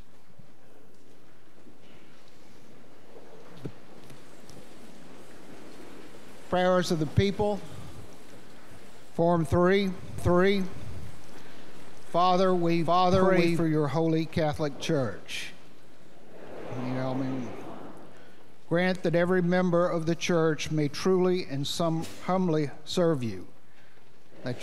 Prayers of the people, Form 3. Father, we pray for your holy Catholic Church. You know, I mean, grant that every member of the church may truly and some humbly serve you, that